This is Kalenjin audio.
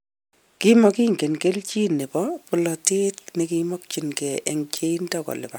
Kimokinge, keljin nebo bolotet nekimokyinge eng cheindo kolupan.